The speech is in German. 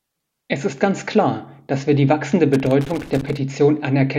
Es ist ganz klar, dass wir die wachsende Bedeutung der Petitionen anerkennen